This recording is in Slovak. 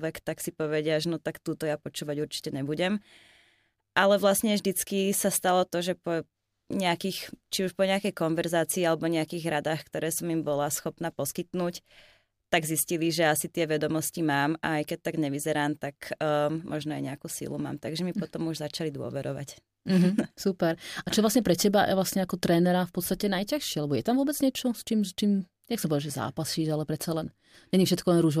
tak si povedia, že no tak túto ja počúvať určite nebudem. Ale vlastne vždycky sa stalo to, že po nejakých, či už po nejakej konverzácii alebo nejakých radách, ktoré som im bola schopná poskytnúť, tak zistili, že asi tie vedomosti mám a aj keď tak nevyzerám, tak um, možno aj nejakú sílu mám. Takže mi mhm. potom už začali dôverovať. Mm-hmm, super. A čo vlastne pre teba je vlastne ako trénera v podstate najťažšie? Lebo je tam vôbec niečo, s čím, s čím jak som povedal, že zápasíš, ale predsa len, není všetko len rúžové?